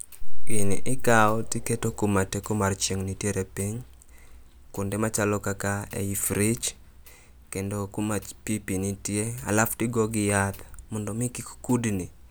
Gini ikao tiketo kuma teko mar chieng' nitiere piny, kuonde machalo kaka ei fridge kendo kuma pi pi nitie alaf tigogi yath mondo mi kik kudni